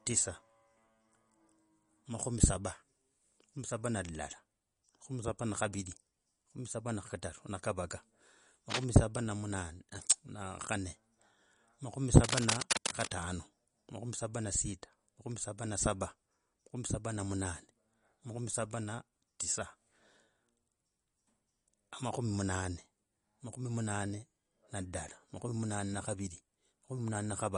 tisa makhumi saba, makhumi saba na lulala, makhumi saba na khaviri, makhumi saba na kataru, na kavaka, makhumi saba na munane, na khanne, makhumi saba na katano, makhumi saba na sita, makhumi saba na saba, makhumi saba na munane, makhuma saba na tisa, makhumi munane, makhumi munane na lidala, makhumi munane na khavira makhumi munane na kavaka,